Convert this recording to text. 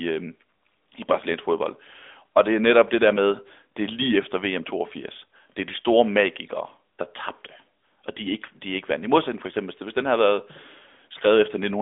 øh, i brasiliansk fodbold. Og det er netop det der med, det er lige efter VM82. Det er de store magikere, der tabte. Og de er ikke, de er ikke vandt. I modsætning for eksempel, hvis den havde været skrevet efter